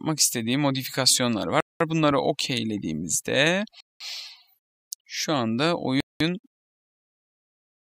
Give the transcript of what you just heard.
yapmak istediği modifikasyonlar var. Bunları okeylediğimizde şu anda oyun